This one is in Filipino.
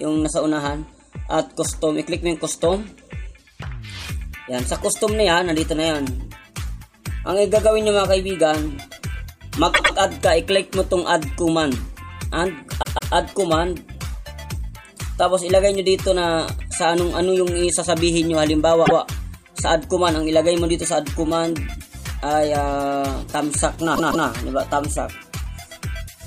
yung nasa unahan. At custom, i-click mo yung custom. Yan, sa custom na yan, nandito na yan. Ang igagawin nyo mga kaibigan, mag-add ka, i-click mo tong add command. And, add command. Tapos ilagay nyo dito na sa anong ano yung isasabihin nyo halimbawa sa ad command ang ilagay mo dito sa ad command ay uh, ah, tamsak na di ba tamsak